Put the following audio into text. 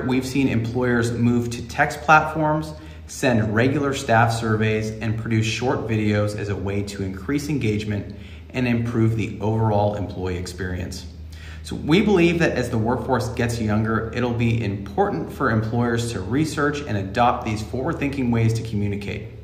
we've seen employers move to text platforms, send regular staff surveys, and produce short videos as a way to increase engagement and improve the overall employee experience. So we believe that as the workforce gets younger, it'll be important for employers to research and adopt these forward-thinking ways to communicate.